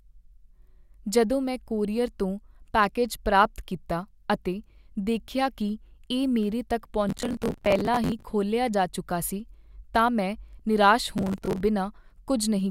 ਜਦੋਂ ਮੈਂ ਕੋਰੀਅਰ ਤੋਂ ਪੈਕੇਜ ਪ੍ਰਾਪਤ ਕੀਤਾ ਅਤੇ ਦੇਖਿਆ ਕੀ ਇਹ ਮੇਰੇ ਤੱਕ ਪਹੁੰਚਣ ਤੋਂ ਪਹਿਲਾਂ ਹੀ ਖੋਲ੍ਹਿਆ ਜਾ ਚੁੱਕਾ ਸੀ ਤਾਂ ਮੈਂ ਨਿਰਾਸ਼ ਹੋਣ ਤੋਂ ਬਿਨਾਂ ਕੁੱਝ ਨਹੀਂ